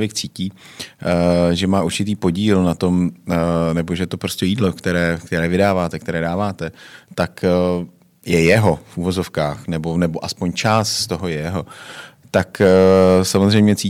cítí, uh, že má určitý podíl na tom, uh, nebo že to prostě jídlo, které, které vydáváte, které dáváte, tak uh, je jeho v uvozovkách, nebo, nebo aspoň část z toho je jeho, tak eh, samozřejmě cítí